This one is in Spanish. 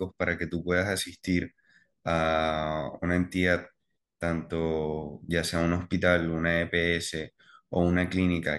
para que tú puedas asistir a una entidad, tanto ya sea un hospital, una EPS o una clínica